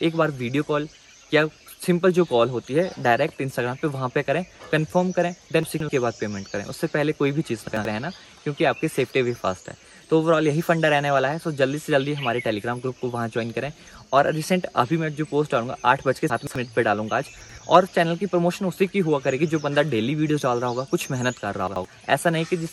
एक बार video call या सिंपल जो कॉल होती है डायरेक्ट इंस्टाग्राम पे वहाँ पे करें कंफर्म करें देन उसी के बाद पेमेंट करें उससे पहले कोई भी चीज़ ना करें है ना क्योंकि आपकी सेफ्टी भी फास्ट है तो ओवरऑल यही फंडा रहने वाला है सो जल्दी से जल्दी हमारे टेलीग्राम ग्रुप को वहाँ ज्वाइन करें और रिसेंट अभी मैं जो पोस्ट डालूंगा आठ बज के सात मिनट पर डालूंगा आज और चैनल की प्रमोशन उसी की हुआ करेगी जो बंदा डेली वीडियोस डाल रहा होगा कुछ मेहनत कर रहा होगा ऐसा नहीं कि जिस